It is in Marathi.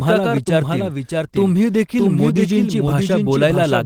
टीकाकार तुम्हाला विचारतील तुम्हीदेखील मोदींजींची भाषा